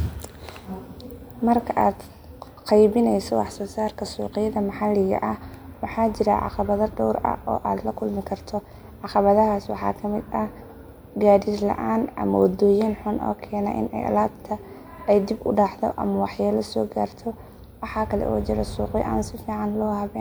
Marka aad u qaybinayso wax soo saarka suuqyada maxalliga ah waxaa jira caqabado dhowr ah oo aad la kulmi karto. Caqabadahaas waxaa ka mid ah gaadiid la’aan ama waddooyin xun oo keenaya in alaabta ay dib u dhacdo ama waxyeello soo gaarto. Waxaa kale oo jira suuqyo aan si fiican loo habayn